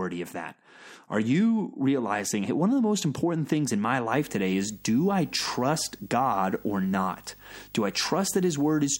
of that? Are you realizing hey, one of the most important things in my life today is do I trust God or not? Do I trust that His Word is